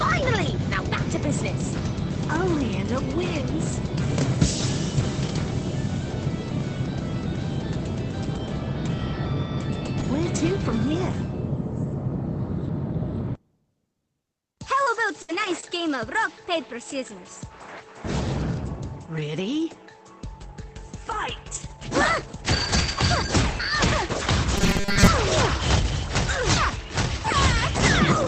to business. Oleander wins. Where to from here? How about a nice game of rock, paper, scissors? Ready? Fight!